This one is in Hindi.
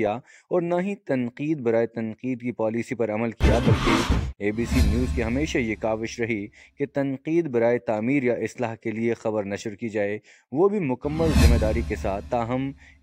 किया और ना ही तनकीद बरए तनकीद की पॉलिसी पर अमल किया बल्कि ए बी सी न्यूज़ की हमेशा ये काविश रही कि तनकीद बरए तमीर या असलाह के लिए ख़बर नशर की जाए वो भी मुकम्मल ज़िम्मेदारी के साथ ताहम